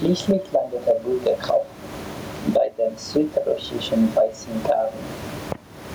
Schließlich landete Bulgakow bei den südrussischen Weißen Garden.